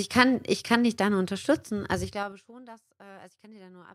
ich kann, ich kann dich da nur unterstützen. Also ich glaube schon, dass, äh, also ich kann dir da nur